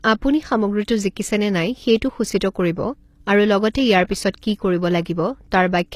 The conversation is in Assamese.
আপুনি সামগ্ৰীটো জিকিছে নে নাই সেইটো সূচিত কৰিব আৰু লগতে ইয়াৰ পিছত কি কৰিব লাগিব তাৰ ব্যাখ্যাও